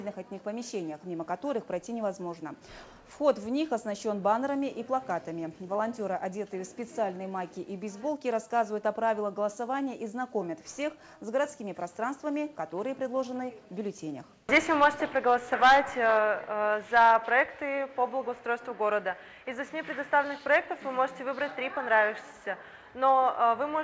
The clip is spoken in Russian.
от них помещениях, мимо которых пройти невозможно. Вход в них оснащен баннерами и плакатами. Волонтеры, одетые в специальные майки и бейсболки, рассказывают о правилах голосования и знакомят всех с городскими пространствами, которые предложены в бюллетенях. Здесь вы можете проголосовать э, э, за проекты по благоустройству города. Из восьми предоставленных проектов вы можете выбрать три понравившихся, но э, вы